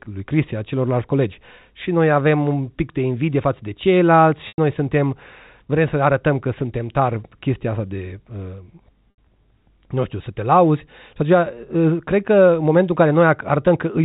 lui Cristi, a celorlalți colegi. Și noi avem un pic de invidie față de ceilalți și noi suntem, vrem să arătăm că suntem tari chestia asta de, uh, nu știu, să te lauzi. Și atunci, uh, cred că în momentul în care noi arătăm că e